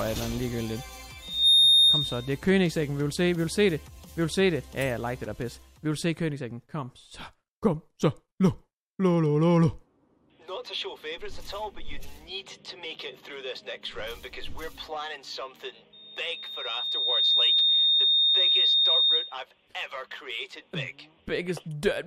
jeg et eller andet ligegyldigt. Kom så, det er Königsækken. Vi vil se, vi vil se det. Vi vil se det. Ja, jeg like det der pis. Vi vil se Königsækken. Kom så. Kom så. Lo. Lo, lo, lo, lo. not to show favorites at all, but you need to make it through this next round because we're planning something big for afterwards. Like the biggest dirt route I've ever created. Big. biggest dirt